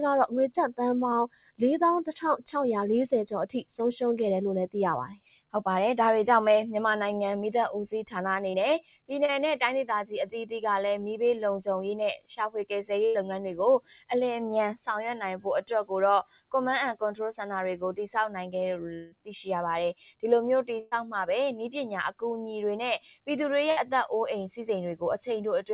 ကတော့ငွေကျပ်သန်းပေါင်း41,640ကျော်အထိဆုံးရှုံးခဲ့တယ်လို့လည်းသိရပါတယ်။ဟုတ်ပါတယ်။ဒါတွေကြောင့်ပဲမြန်မာနိုင်ငံမိသက်ဦးစီးဌာနအနေနဲ့ပြည်내နဲ့တိုင်းဒေသကြီးအသီးသီးကလည်းမိဘလုံခြုံရေးနဲ့ရှာဖွေကယ်ဆယ်ရေးလုပ်ငန်းတွေကိုအလင်းမြန်ဆောင်ရွက်နိုင်ဖို့အတွက်ကိုတော့ Command and Control Center တွေကိုတည်ဆောက်နိုင်ခဲ့တယ်လိုသိရှိရပါတယ်။ဒီလိုမျိုးတည်ဆောက်မှပဲဤပညာအကူအညီတွေနဲ့ပြည်သူတွေရဲ့အသက်အိုးအိမ်စီစဉ်တွေကိုအချိန်တို့အတွ